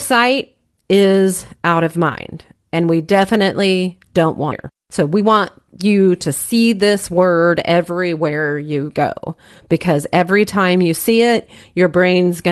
sight is out of mind. And we definitely don't want here. So we want you to see this word everywhere you go because every time you see it, your brain's going